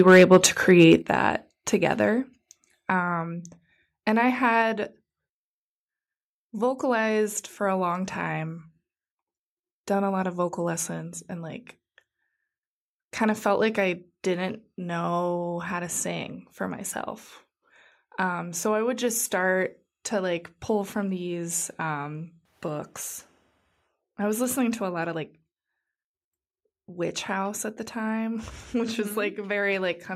were able to create that together. Um and I had vocalized for a long time done a lot of vocal lessons and like kind of felt like I didn't know how to sing for myself. Um, so I would just start to like pull from these um, books. I was listening to a lot of like Witch House at the time, which was mm-hmm. like very like kind